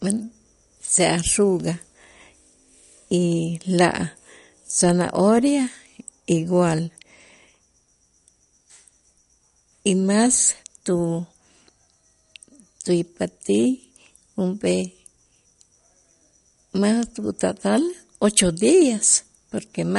men se arruga y la zanahoria igual y más tu tu y patij junp'ee ma' tu'tatal ochos días porque